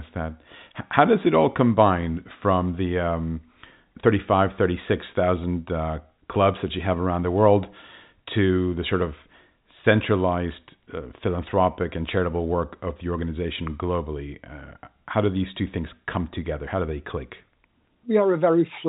that. How does it all combine from the um, 35, 36,000 uh, clubs that you have around the world to the sort of centralized uh, philanthropic and charitable work of the organization globally? Uh, how do these two things come together? How do they click? We are a very flat